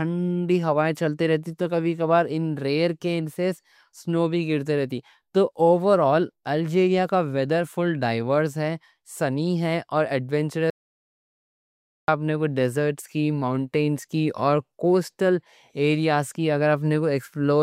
ٹھنڈی ہوائیں چلتی رہتی تو کبھی کبھار ریئر کیس میں سنو بھی گرتی رہتی۔ تو اوورآل الجیریا کا ویدر فل ڈائیورز ہے، سنی ہے اور ایڈونچرس اپنے کو ڈیزرٹس کی، ماؤنٹینز کی اور کوسٹل ایریاز کی اگر اپنے کو ایکسپلور